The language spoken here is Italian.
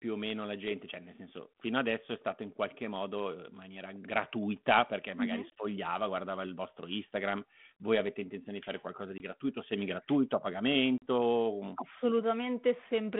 più o meno la gente? Cioè, nel senso, fino adesso è stato in qualche modo eh, in maniera gratuita, perché magari mm-hmm. sfogliava, guardava il vostro Instagram. Voi avete intenzione di fare qualcosa di gratuito, semi-gratuito, a pagamento? Assolutamente sempre